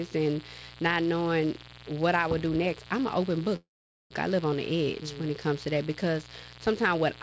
and not knowing what I would do next, I'm an open book. I live on the edge mm-hmm. when it mm. comes to that because sometimes what